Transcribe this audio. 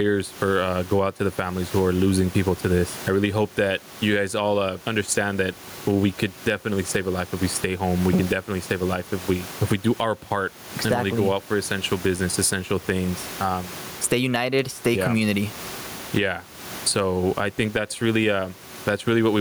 prayers for uh, go out to the families who are losing people to this i really hope that you guys all uh, understand that we could definitely save a life if we stay home we mm. can definitely save a life if we if we do our part exactly. and really go out for essential business essential things um, stay united stay yeah. community yeah so I think that's really uh that's really what we